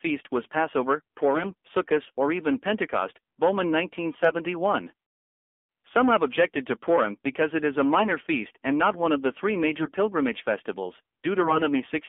feast was Passover, Purim, Sukkot, or even Pentecost, Bowman 1971. Some have objected to Purim because it is a minor feast and not one of the three major pilgrimage festivals, Deuteronomy 16